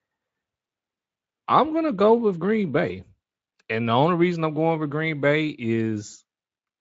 I'm going to go with Green Bay. And the only reason I'm going with Green Bay is